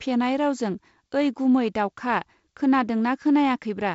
फेनाय रावजों ओइ गुमै दाउखा खोनांदों ना खोनायाखैब्रा.